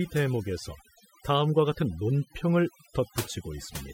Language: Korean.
대목에서 다음과 같은 논평을 덧붙이고 있습니다.